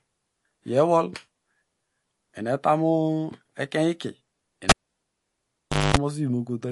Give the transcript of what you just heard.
yi ewol yi eta mu ekeiny iki eni